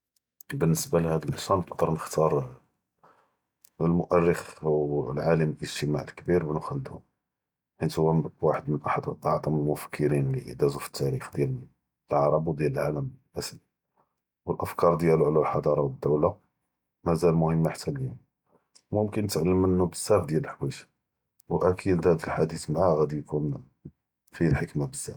באלניסבה להאד אלעשא נקדר נכ’תאר, אלמוא’ריח ו אלעאלם אלחח’וסו אלכביר, איבן חלדון חית הוא מן וחד מן אחה’ם אלמופכ’רין לי דאזו פלתאריח, דיאל אלערב ו דיאל אלעאלם אסלאם, ו אלאפקאר דיאלו עלא אלחצארה ו אלדולה מזאל מוהימה חתה לליום, מומכנ תעלם מנו בזאף דיאל אלחואיג’, ו אכיד אלחדית מעאה ראדי יכון, פיה אלחכמה.